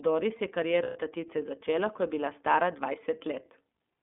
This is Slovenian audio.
Doris je kariero tatice začela, ko je bila stara dvajset let.